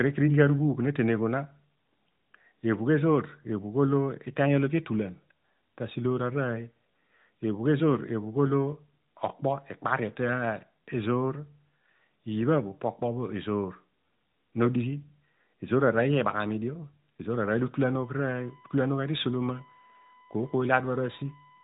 ebw+gh ezoor ebhuugh olo iteiy etmlan taloor aroiy. Ebhuugh ezoor ebuugh olo okpo ikpario tezoor ilibha pokpobho ezoor no dighi. Ezoor aroiy iibaghamidio. ezoor aroiy lo utulanogh rooy. kooy kooy la dua aru asi